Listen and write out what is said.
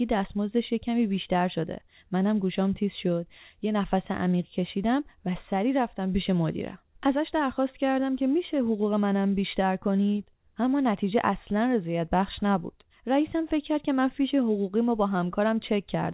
دستمزدش یه کمی بیشتر شده منم گوشام تیز شد یه نفس عمیق کشیدم و سری رفتم پیش مدیرم ازش درخواست کردم که میشه حقوق منم بیشتر کنید اما نتیجه اصلا رضایت بخش نبود رئیسم فکر کرد که من فیش حقوقی ما با همکارم چک کردم